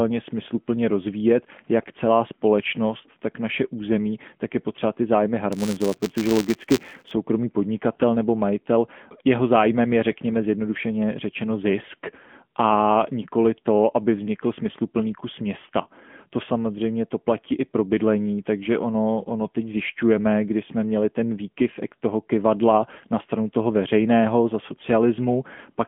smysluplně rozvíjet, jak celá společnost, tak naše území, tak je potřeba ty zájmy harmonizovat, protože logicky soukromý podnikatel nebo majitel, jeho zájmem je, řekněme zjednodušeně řečeno, zisk a nikoli to, aby vznikl smysluplný kus města. To samozřejmě to platí i pro bydlení, takže ono, ono teď zjišťujeme, kdy jsme měli ten výkyv toho kivadla na stranu toho veřejného za socialismu, pak